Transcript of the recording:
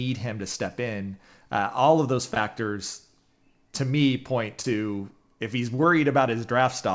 need him to step in. Uh, all of those factors, to me, point to if he's worried about his draft stock,